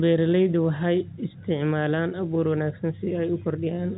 Beeraleydu waxay isticmaalaan abuur wanaagsan si ay u kordhiyaan